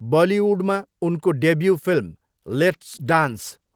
बलिउडमा उनको debut film 'let's dance'